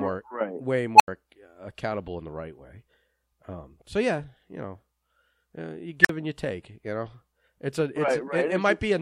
more oh, right. way more uh, accountable in the right way. Um, so yeah, you know, uh, you give and you take. You know, it's a it's right, right. It, it, might be a